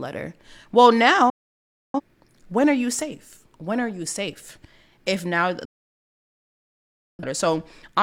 letter. Well, now, when are you safe? When are you safe? if now the, letter. So